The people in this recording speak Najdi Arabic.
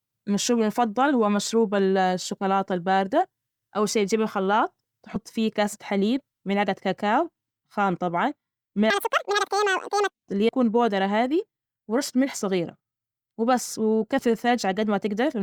مشروبى المفضل هو مشروب الشوكولاتة الباردة أول شي، تجيب الخلاط تحط فيه كاسة حليب ملعجة كاكاو خام طبعا ملعجة سكر ملعجة كريمة- كريمة اللي هي تكون بودرة هذى ورشة ملح صغيرة وبس، وكثر ثلج عجد ما تجدر لإنه